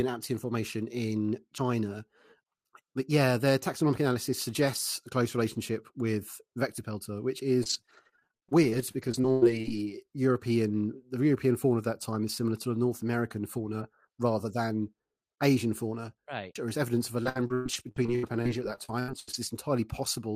Aptian formation in China. But yeah, their taxonomic analysis suggests a close relationship with Vectipelta, which is weird because normally European the European fauna of that time is similar to the North American fauna rather than Asian fauna. Right. There is evidence of a land bridge between Europe and Asia at that time, so it's, it's entirely possible.